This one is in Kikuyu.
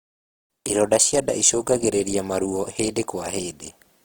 Ironda cia ndaa icungagirirĩa maruo hĩndĩ kwa hĩndĩ